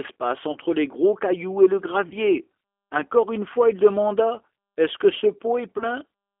espaces entre les gros cailloux et le gravier. Encore une fois, il demanda Est-ce que ce pot est plein